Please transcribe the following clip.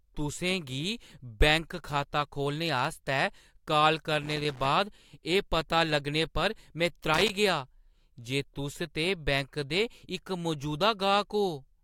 तुसें गी बैंक खाता खोह्‌लने आस्तै काल करने दे बाद एह् पता लग्गने पर में त्राही गेआ जे तुस ते बैंक दे इक मजूदा गाह्क ओ।